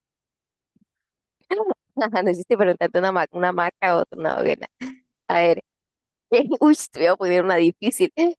No hiciste preguntarte una, ma- una maca o otra, una hoguera. A ver. Uy, te voy a poner una difícil.